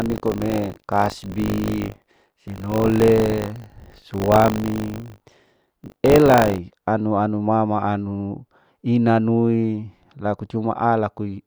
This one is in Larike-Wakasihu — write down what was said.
nikome kasbe, sinole, suami, elai, anu anu mama anu inanui laku cuma alaku